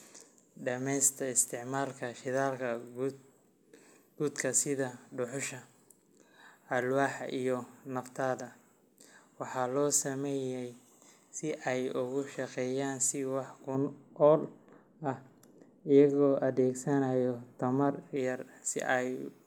dhimista isticmaalka shidaalka gubta sida dhuxusha, alwaaxda, iyo naftada. Waxaa loo sameeyay si ay ugu shaqeeyaan si wax ku ool ah, iyagoo adeegsanaya tamar yar si ay